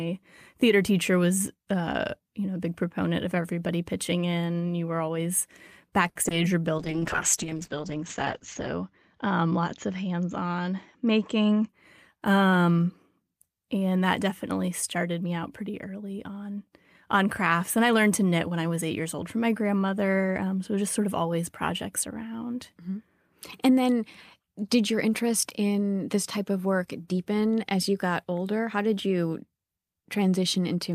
theater teacher was, uh, you know, a big proponent of everybody pitching in. You were always backstage or building costumes, building sets, so um, lots of hands-on making. Um, and that definitely started me out pretty early on on crafts. And I learned to knit when I was eight years old from my grandmother. Um, so just sort of always projects around. Mm-hmm. And then, did your interest in this type of work deepen as you got older? How did you transition into